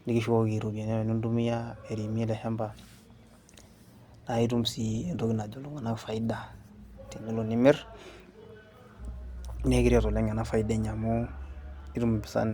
nikishukoki iropiyiani apa nintumia airemie ele shamba naitum sii entoki najo iltung'anak faida tenelo nimirr nekiret oleng ena faida enye amu itum